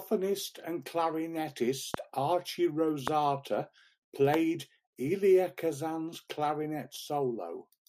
Saxophonist and clarinetist Archie Rosate played Elia Kazan's clarinet solos.